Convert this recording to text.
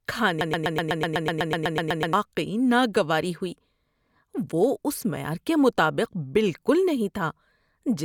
کھانے واقعی ناگواری ہوئی۔ وہ اس معیار کے مطابق بالکل نہیں تھا